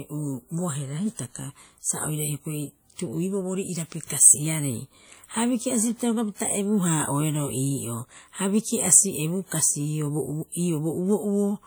uu bo hera hitaka sa oira hioko'i tu'uiboo boorii irapi kasiarei. Ha biki'asipita roga'a pita ebu- haa'oeroo ii'oo ha biki'asi ebukasi ii'oo bo uo- ii'oo bo uo'uo